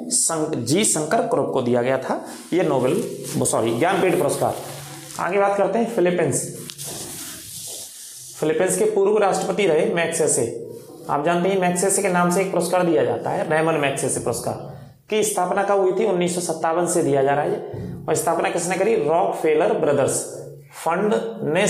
संक, जी Shankar crop को दिया गया था ये नोबेल सॉरी ज्ञानपीठ पुरस्कार आगे बात करते हैं फिलीपींस फिलीपींस के पूर्व राष्ट्रपति रहे मैक्सेसे आप जानते हैं मैक्सेसे के नाम से एक पुरस्कार दिया जाता है रेमन मैक्सेसे पुरस्कार की स्थापना कब हुई थी उन्नीस से दिया जा रहा है और स्थापना किसने करी रॉक फेलर ब्रदर्स फंड ने